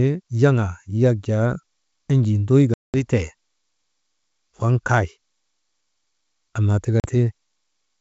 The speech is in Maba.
yaŋaa yak jaa enjii nduyka nduytee, waŋ kay annaa tika ti